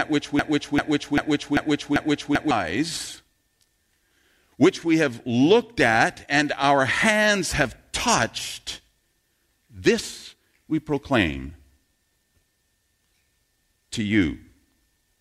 eyes, which we have looked at and our hands have touched, this we proclaim to you